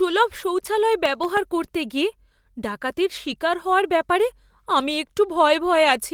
সুলভ শৌচালয় ব্যবহার করতে গিয়ে ডাকাতির শিকার হওয়ার ব্যাপারে আমি একটু ভয়ে ভয়ে আছি।